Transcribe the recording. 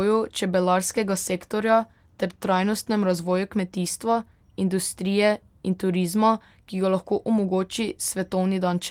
čebelarskega sektorja ter trajnostnem razvoju kmetijstva, industrije in turizma, ki ga lahko omogoči svetovni dan